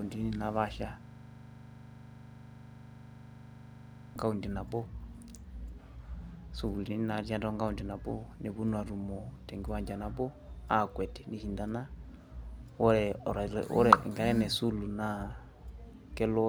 nkauntini akeyie napaasha. enkaunti nabo sukuulini natii aua enkaunti nabo nepuonu aakwet te nkiwacha aishindana, ore enkerai naisulu naa kelo